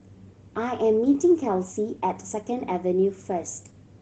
I am meeting Kelsi at Second Avenue first